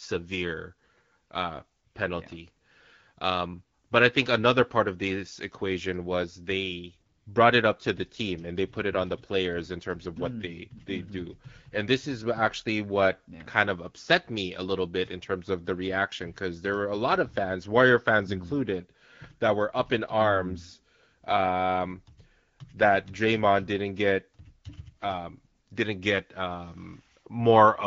severe uh, penalty. Yeah. Um, but I think another part of this equation was they brought it up to the team and they put it on the players in terms of what mm. they they mm-hmm. do and this is actually what yeah. kind of upset me a little bit in terms of the reaction because there were a lot of fans warrior fans mm-hmm. included that were up in arms mm-hmm. um, that Draymond didn't get um, didn't get um, more